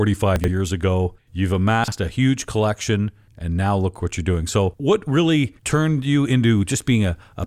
45 years ago. You've amassed a huge collection, and now look what you're doing. So, what really turned you into just being a, a